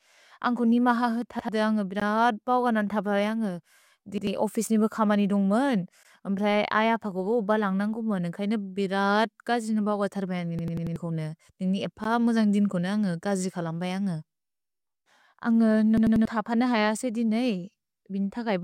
अन्ग् को नि मह हुद् थद्दे अन्ग् बेरत् पव्गनन् थप अन्ग्। दि ओफिस्नेब खमनि दोन्ग्मन्, अम्प्रए अय पको ओबल् अन्ग् नन्गुमन्, नन्ग् कैन बेरत् कजिन पव्गन् थर्ब अन्ग् निनि बदे कोने। निनि एप मोजन्ग् दिन् कोने अन्ग् कजि खलम् बै अन्ग्। अन्ग् नन्ग्जन्ग् थप न है असे दिन् नै। भिन् थकै